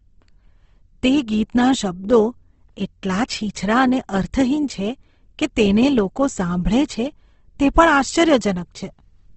તે ગીતના શબ્દો એટલા છીછરા અને અર્થહીન છે કે તેને લોકો સાંભળે છે તે પણ આશ્ચર્યજનક છે.